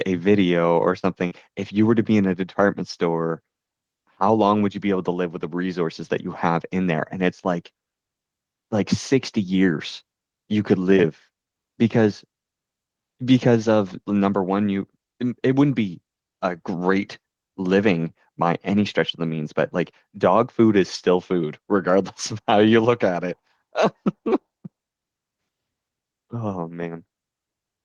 a video or something, if you were to be in a department store, how long would you be able to live with the resources that you have in there? And it's like like 60 years you could live because because of number one, you it wouldn't be a great living by any stretch of the means, but like dog food is still food, regardless of how you look at it. Oh man.